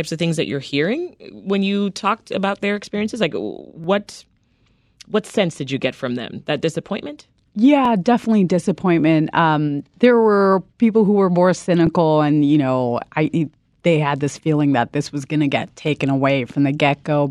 types of things that you're hearing when you talked about their experiences? Like, what what sense did you get from them? That disappointment? Yeah, definitely disappointment. Um, there were people who were more cynical, and you know, I they had this feeling that this was going to get taken away from the get go.